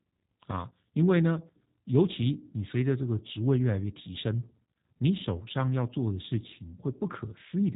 啊，因为呢，尤其你随着这个职位越来越提升。你手上要做的事情会不可思议的